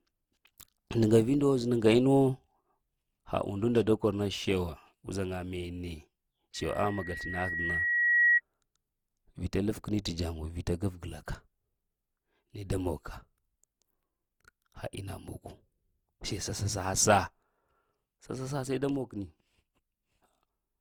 səninka vindawo sənenka ina wo, ha undu nda da kor na shewa, uzhanka mene, shew a maga sləna ahdəna vita lfkini t jaŋa wo vita gaf gla ka. neda mog ka ha inna mogu, seh sa ssasa-sa sasa ssa-se da mug keni,